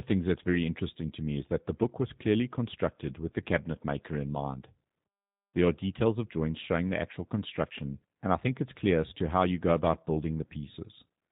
things that's very interesting to me is that the book was clearly constructed with the cabinet maker in mind. There are details of joints showing the actual construction, and I think it's clear as to how you go about building the pieces.